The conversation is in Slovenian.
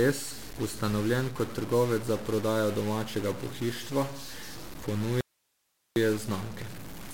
ustanovljen kot trgovec za prodajo domačega pohištva, ponuja tuje znamke.